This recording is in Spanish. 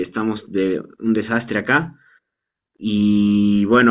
estamos de un desastre acá. Y bueno,